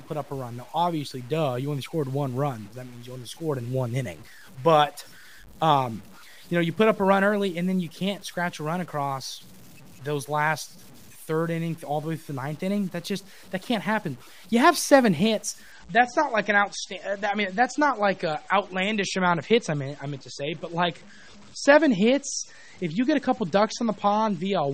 put up a run. Now, obviously, duh, you only scored one run. That means you only scored in one inning. But, um, you know, you put up a run early and then you can't scratch a run across those last third inning all the way through the ninth inning. That's just that can't happen. You have seven hits. That's not like an outstanding. Uh, I mean, that's not like a outlandish amount of hits. I mean, I meant to say, but like seven hits. If you get a couple ducks on the pond via a